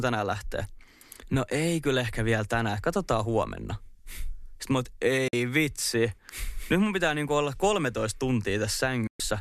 tänään lähteä? No ei kyllä ehkä vielä tänään, katsotaan huomenna. Sitten mä olin, ei vitsi. Nyt mun pitää niin kuin olla 13 tuntia tässä sängyssä